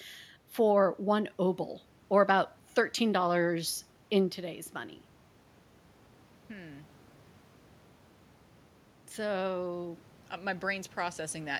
for one obol, or about $13 in today's money. Hmm. So uh, my brain's processing that,